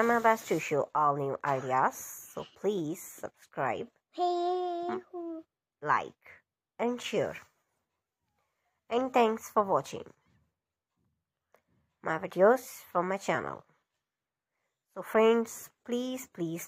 my best to show all new ideas. So please subscribe, like and share. And thanks for watching my videos from my channel. So friends, please, please,